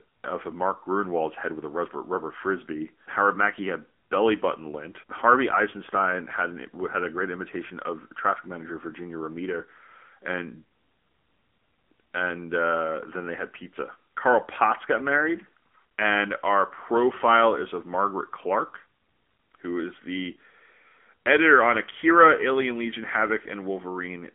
off of Mark Gruenwald's head with a rubber, rubber frisbee. Howard Mackie had belly button lint. Harvey Eisenstein had an, had a great imitation of traffic manager Virginia Romita, and and uh, then they had pizza. Carl Potts got married, and our profile is of Margaret Clark, who is the editor on Akira, Alien Legion, Havok, and Wolverine.